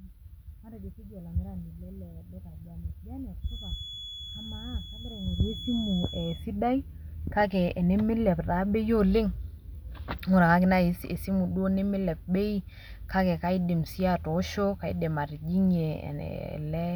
Matejo keji olamirani lele duka Janet. Janet supa. Kamaa kagira aing'or esimu sidai, kake enimilep taa bei oleng, ng'urakaki nai esimu duo nimilep bei, kake kaidim si atoosho, kaidim atijing'ie